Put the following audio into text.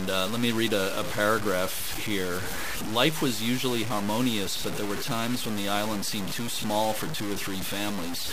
uh, let me read a, a paragraph here. Life was usually harmonious, but there were times when the island seemed too small for two or three families.